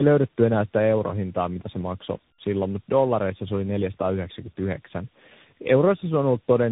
löydetty enää sitä eurohintaa, mitä se maksoi silloin, mutta dollareissa se oli 499. Euroissa se on ollut